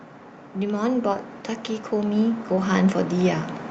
Demond bought Takikomi Gohan For Diya